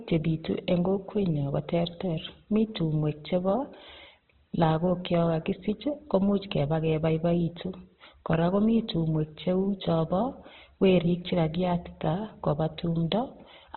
chepitu eng kokwenyo ko che terter. Mi tumwek chebo lagok chekakisich komuch keba keboiboitu. Kora komi tumwek cheu chobo werik chekakiyatita, koba tumto,